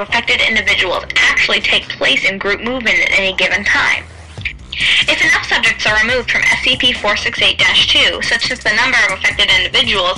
affected individuals actually take place in group movement at any given time. If enough subjects are removed from SCP-468-2, such that the number of affected individuals